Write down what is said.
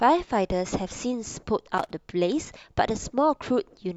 firefighters have since put out the blaze but the small crude unit